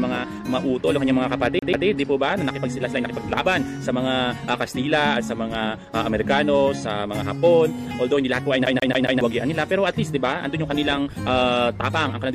mga mautol, ang kanyang mga kapatid, di po ba? Na nakipag sila sila nakipaglaban sa mga uh, Kastila at sa mga uh, Amerikano, sa mga Hapon. Although hindi lahat po ay napagwagian nila, pero at least di ba? Andun yung kanilang uh, tapang, ang kanilang